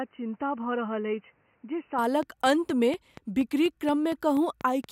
चिन्ता भऽ रहल अछि जे सालक अन्तमे बिक्रीक क्रममे कहूँ